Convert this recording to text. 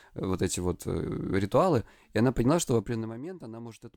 э, вот эти вот ритуалы, и она поняла, что в определенный момент она может эту